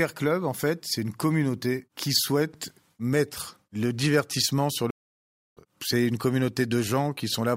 Club, en fait, c'est une communauté qui souhaite mettre le divertissement sur le C'est une communauté de gens qui sont là